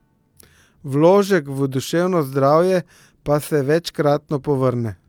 Vložek v duševno zdravje pa se večkratno povrne.